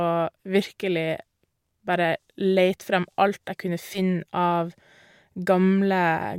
virkelig bare leite frem alt jeg kunne finne av gamle